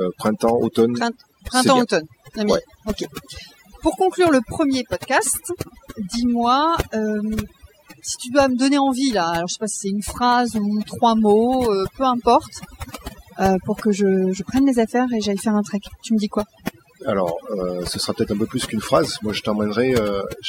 printemps, automne. Printemps, automne. Ok. Pour conclure le premier podcast, dis-moi, si tu dois me donner envie, là, alors je sais pas si c'est une phrase ou trois mots, euh, peu importe, euh, pour que je, prenne mes affaires et j'aille faire un trek. Tu me dis quoi alors, euh, ce sera peut-être un peu plus qu'une phrase. Moi, je t'emmènerai, je